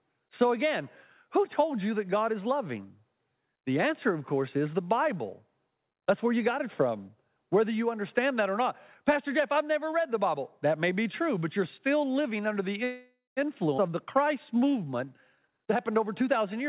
So, again, who told you that God is loving? The answer, of course, is the Bible. That's where you got it from, whether you understand that or not. Pastor Jeff, I've never read the Bible. That may be true, but you're still living under the influence of the Christ movement that happened over 2,000